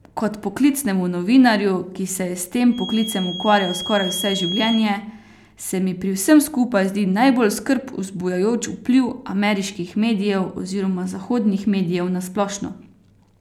Kot poklicnemu novinarju, ki se je s tem poklicem ukvarjal skoraj vse življenje, se mi pri vsem skupaj zdi najbolj skrb vzbujajoč vpliv ameriških medijev oziroma zahodnih medijev na splošno.